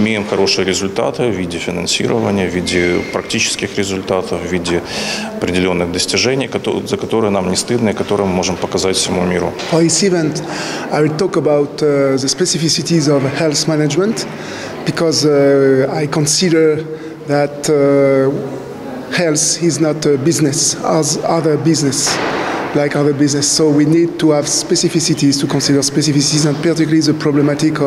имеем хорошие результаты в виде финансирования, в виде практических результатов, в виде определенных достижений, за которые нам не стыдно и которые мы можем показать всему миру. Э, because uh, I consider that uh, health is not a business as other business like other business. So we need to have specificities to consider specificities and particularly the problematic